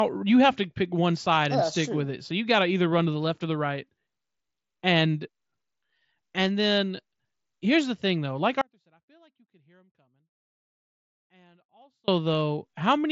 out. You have to pick one side yeah, and stick true. with it. So you got to either run to the left or the right, and and then here's the thing, though. Like though, how